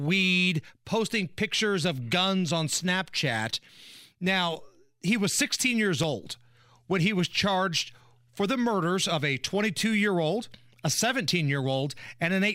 weed, posting pictures of guns on Snapchat. Now, he was 16 years old when he was charged for the murders of a 22 year old, a 17 year old, and an